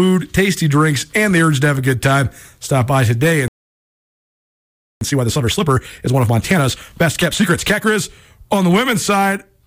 food, tasty drinks, and the urge to have a good time. Stop by today and see why the Silver Slipper is one of Montana's best kept secrets. Cat Grizz on the women's side,